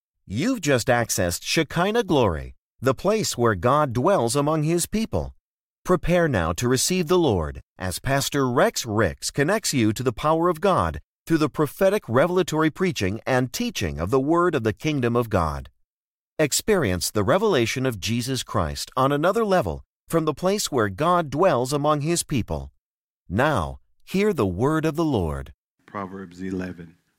You've just accessed Shekinah glory, the place where God dwells among His people. Prepare now to receive the Lord as Pastor Rex Ricks connects you to the power of God through the prophetic revelatory preaching and teaching of the Word of the Kingdom of God. Experience the revelation of Jesus Christ on another level from the place where God dwells among His people. Now, hear the Word of the Lord. Proverbs 11,